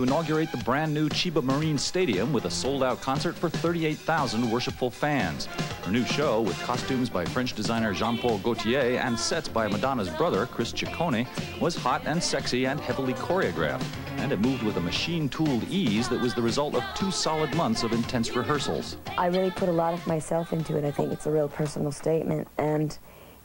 inaugurate the brand new Chiba Marine Stadium with a sold out concert for 38,000 worshipful fans. Her new show, with costumes by French designer Jean Paul Gaultier and sets by Madonna's brother, Chris Ciccone, was hot and sexy and heavily choreographed. And it moved with a machine tooled ease that was the result of two solid months of intense rehearsals. I really put a lot of myself into it. I think it's a real personal statement, and